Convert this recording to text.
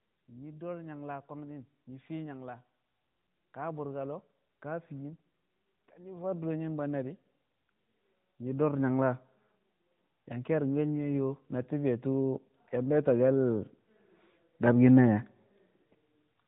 nyi̱ do̱r nyangla kwangshi̱n nyi̱ fi̱ nyangka ka a bu̱rka lo̱o̱ ka fii nyim ka faa dure nye̱ bwe̱nne̱ di̱. Nyi̱ do̱r nyangla yang ke̱ri̱ngke̱l nye̱ yoo na ti̱bshe̱ tu̱u̱ yang be̱ẹto̱ke̱l dakki̱n ne̱ nye̱